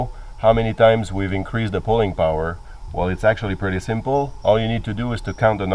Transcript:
how many times we've increased the pulling power? Well, it's actually pretty simple. All you need to do is to count the